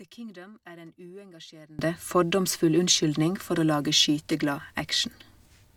"The Kingdom" er en uengasjerende, fordomsfull unnskyldning for å lage skyteglad action.